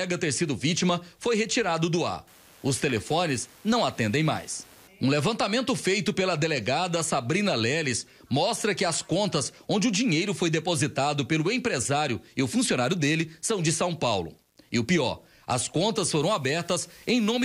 ter sido vítima, foi retirado do ar. Os telefones não atendem mais. Um levantamento feito pela delegada Sabrina Leles mostra que as contas onde o dinheiro foi depositado pelo empresário e o funcionário dele são de São Paulo. E o pior, as contas foram abertas em nome